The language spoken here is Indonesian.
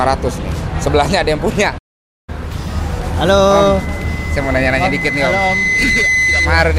S500 nih. Sebelahnya ada yang punya. Halo. Om, saya mau nanya-nanya dikit nih, Om. Halo, Om. Iya, si Om Harun